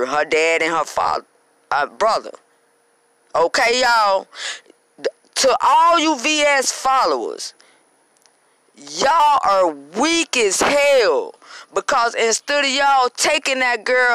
her dad and her father, uh, her brother. Okay, y'all? To all you VS followers, y'all are weak as hell because instead of y'all taking that girl